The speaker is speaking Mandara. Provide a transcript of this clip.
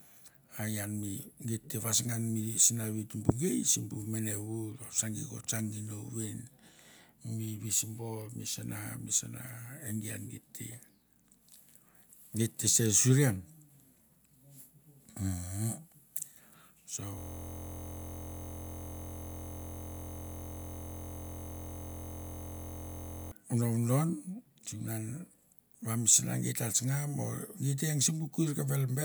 A ian mi git te vasangan mi sinavi tumbu gei simbu mene vour, vasa gi ko tsang nginou ven, mi vis bor mi sana mi sana e gi ian git te, git te ser suri an umm so vodovodon sunan va misna git ta tsanga o gi ta eng sim bu kuir kavel